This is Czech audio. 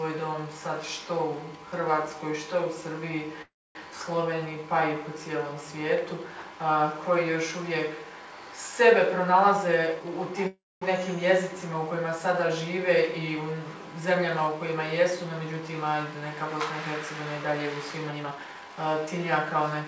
dom sad što u Hrvatskoj, što u Srbiji, Sloveniji, pa i po cijelom svijetu, koji još uvijek sebe pronalaze u tim nekim jezicima u kojima sada žive i u zemljama u kojima jesu, no međutim neka Bosna i Hercegovina i dalje u svima njima tilja kao